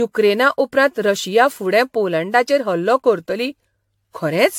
युक्रेना उपरांत रशिया फुडें पोलंडाचेर हल्लो करतली, खरेंच?